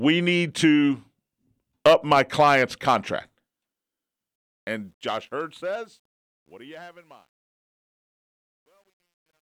we need to up my client's contract. And Josh Heird says, What do you have in mind? Well, we need uh,